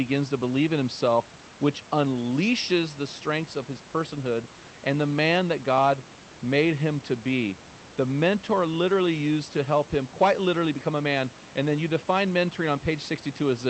begins to believe in himself, which unleashes the strengths of his personhood and the man that God made him to be. The mentor literally used to help him quite literally become a man. And then you define mentoring on page 62 as